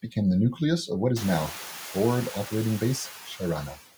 became the nucleus of what is now Forward Operating Base Sharana.